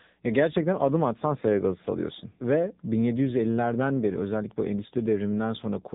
ya gerçekten adım atsan sera gazı salıyorsun. Ve 1750'lerden beri özellikle bu endüstri devriminden sonra